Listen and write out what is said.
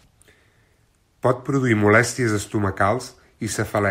Pot produir molèsties estomacals i cefalees,